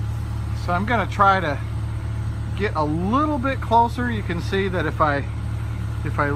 So I'm gonna try to get a little bit closer. You can see that if I if I